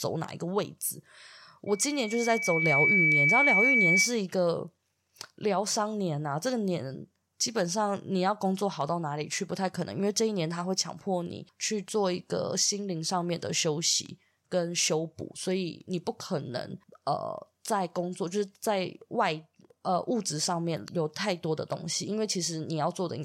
走哪一个位置。我今年就是在走疗愈年，你知道疗愈年是一个疗伤年啊。这个年基本上你要工作好到哪里去不太可能，因为这一年他会强迫你去做一个心灵上面的休息跟修补，所以你不可能呃在工作就是在外呃物质上面有太多的东西，因为其实你要做的应